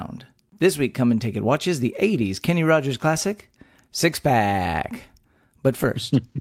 This week, come and take it watches the 80s Kenny Rogers classic, Six Pack. But first,